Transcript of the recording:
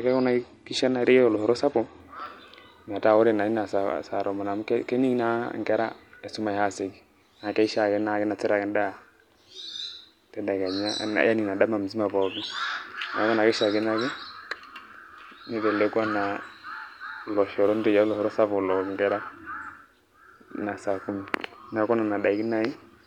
iteyiara oloshoro sapuk metaa ore naa Ina saa tomon amu kening naa ake inkera esumasha aasioki naa keishiaa naa keinosita ake endaa Ina dama mzima pooki. Neeku naa kishiaakino ake nitelekwa oloshoro sapuk ook inkera Ina saa kumi neeku nena daiki naaji